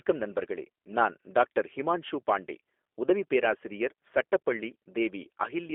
வணக்கம் நண்பர்களே நான் டாக்டர் ஹிமான்ஷு பாண்டே உதவி பேராசிரியர் சட்டப் பள்ளி தேவி அஹில்யா